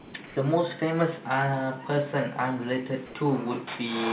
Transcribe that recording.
the most famous uh person I'm related to would be